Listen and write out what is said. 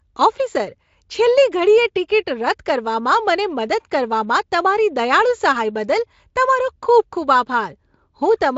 Officer, છેલ્લી ઘડીએ ticket રદ કરવામાં મને મદદ કરવામાં તમારી દયાળુ સહાય બદલ, તમારો ખૂબ ખૂબ આભાર. હું